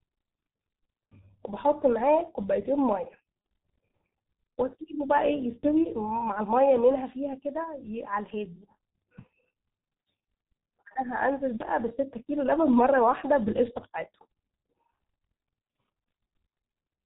وبحط معاه كوبايتين ميه واسيبه بقى ايه يستوي مع الميه منها فيها كده ي- على الهادي انا هنزل بقى بالستة كيلو لبن مرة واحدة بالقشطة بتاعتهم